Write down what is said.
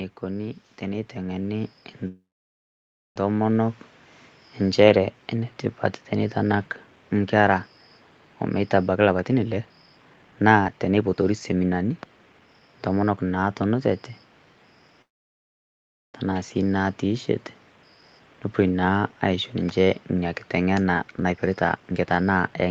enikoni teniteng'eni intomonok, njere enetipat teneitanak inkera omeitabaki ilapaitin ile, naa teneipotori seminani, intomonok natunutate, tenaa si natiishete, nepoi naa aisho ninche ina kiteng'ena naipirta nkitanaa